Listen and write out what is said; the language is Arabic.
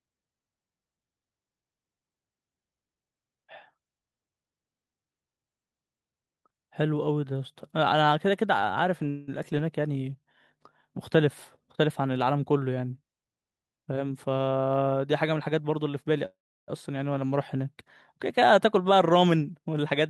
حلو قوي ده يا اسطى انا أنا كده كده عارف ان الاكل هناك يعني مختلف مختلف عن العالم كله يعني فاهم فدي حاجة من الحاجات برضو اللي في بالي اصلا يعني وانا لما اروح هناك اوكي كده تاكل بقى الرامن والحاجات